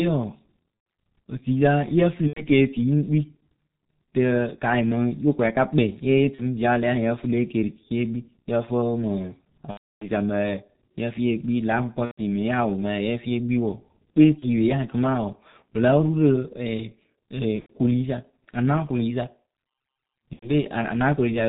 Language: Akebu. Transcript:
wɔɔ otuisa yɨ fɨ ekeritui yɨŋ kpii. rɨ kanyɩŋ mɨŋ yooko yaka kp yeyee turiŋtu yaalɛ anyɩŋ yɨ fɨ lě ekeritui yekpii yǝ fɨ mɨŋ aw tuisa mǝyǝǝ yǝfɨ yekpii lǎ akʊkɔtui mɨŋ yawʊ mǝyǝǝ yǝ fɨ yekpii wɔɔ kpe wɨ pe yee acɔma wɔɔ wɨlǝ rurɨ okolisa anaa kolisa anaa kolisa